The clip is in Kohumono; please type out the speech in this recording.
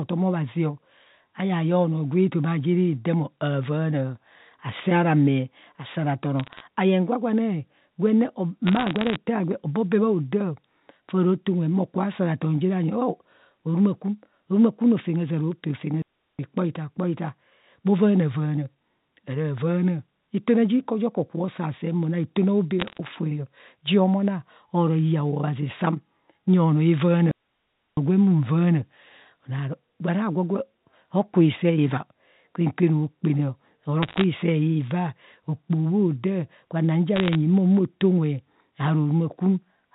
hotom obhazio, ayaye onoo gwe etoma aje aredam aavanạạ, asee ara mee, asarathona ayeng gwagwane gwen ne mma gwe aron ete agwe hobo bee bhaodo, nto ro tuu nwe ma ku bha sarathon je re anyi ọ o. harumagkum, horumakwum rofem hazaropee, rofem kpoitaa kpoetaa, bhovaana vaana, ara vaana itune ji ka ojo kokubhu saasee mo na itune aobee re ofoe ọ homanaa oro iyoo obhazi sam nye anọọ araana, onoo gwen unvaana anaaru, gwa agwo gwe hoku hisee hivang? Kwen kwen okpana ọ oro oku hisee hivaa okpoho bho daa gwa na ja menyi mo tuu unwe aro arumaywum